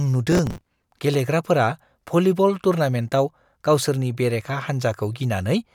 नुदों गेलेग्राफोरा भलिब'ल टुर्नामेन्टआव गावसोरनि बेरेखा हानजाखौ गिनानै